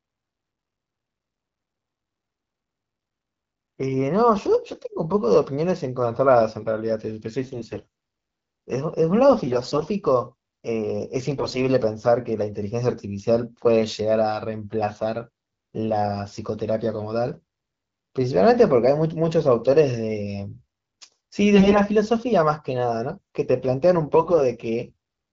Eh, no, yo, yo tengo un poco de opiniones encontradas en realidad, te, te soy sincero. Desde, desde un lado filosófico, eh, es imposible pensar que la inteligencia artificial puede llegar a reemplazar la psicoterapia como tal. Principalmente porque hay mu- muchos autores de Sí, desde la filosofía más que nada, ¿no? Que te plantean un poco de que